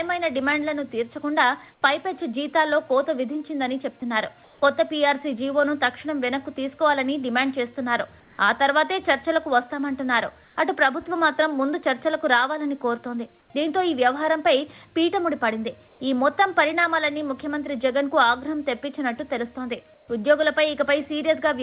న్యాయమైన డిమాండ్లను తీర్చకుండా పైపెచ్చు జీతాల్లో కోత విధించిందని చెప్తున్నారు కొత్త పీఆర్సీ జీవోను తక్షణం వెనక్కు తీసుకోవాలని డిమాండ్ చేస్తున్నారు ఆ తర్వాతే చర్చలకు వస్తామంటున్నారు అటు ప్రభుత్వం మాత్రం ముందు చర్చలకు రావాలని చేయాలని కోరుతోంది దీంతో ఈ వ్యవహారంపై పీఠముడి పడింది ఈ మొత్తం పరిణామాలన్నీ ముఖ్యమంత్రి జగన్ కు ఆగ్రహం తెప్పించినట్టు తెలుస్తోంది ఉద్యోగులపై ఇకపై సీరియస్ గా